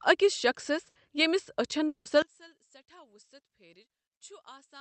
ٲکِس شخصس یمِس ٲچھن مُسلسل سیٹھاہ وُسعت پھیرٕ چھُ آسان